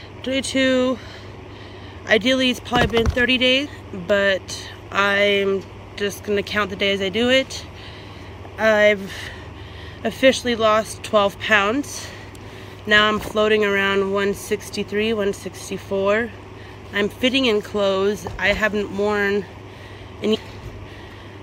22. Ideally, it's probably been 30 days, but I'm just gonna count the days I do it. I've officially lost 12 pounds. Now I'm floating around 163, 164. I'm fitting in clothes I haven't worn in